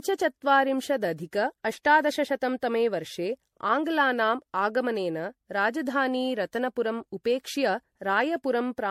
पञ्चचत्वारिंशदधिक अष्टादशशतं तमे वर्षे आङ्ग्लानाम् आगमनेन राजधानी रतनपुरम् उपेक्ष्य रायपुरम्